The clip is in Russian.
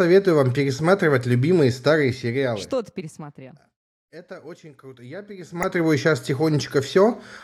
советую вам пересматривать любимые старые сериалы. Что ты пересмотрел? Это очень круто. Я пересматриваю сейчас тихонечко все,